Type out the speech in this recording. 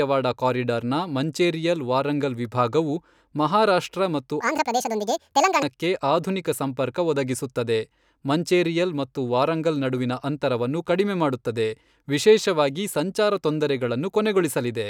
ವಿಜಯವಾಡ ಕಾರಿಡಾರ್ನ ಮಂಚೇರಿಯಲ್ ವಾರಂಗಲ್ ವಿಭಾಗವು ಮಹಾರಾಷ್ಟ್ರ ಮತ್ತು ಆಂಧ್ರ ಪ್ರದೇಶದೊಂದಿಗೆ ತೆಲಂಗಾಣಕ್ಕೆ ಆಧುನಿಕ ಸಂಪರ್ಕ ಒದಗಿಸುತ್ತದೆ, ಮಂಚೇರಿಯಲ್ ಮತ್ತು ವಾರಂಗಲ್ ನಡುವಿನ ಅಂತರವನ್ನು ಕಡಿಮೆ ಮಾಡುತ್ತದೆ, ವಿಶೇಷವಾಗಿ ಸಂಚಾರ ತೊಂದರೆಗಳನ್ನು ಕೊನೆಗೊಳಿಸಲಿದೆ.